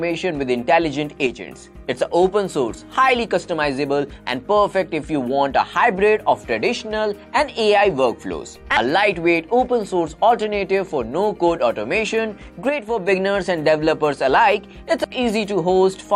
automation with intelligent agents. It's open source, highly customizable and perfect if you want a hybrid of traditional and AI workflows. A lightweight open source alternative for no-code automation, great for beginners and developers alike, it's easy to host,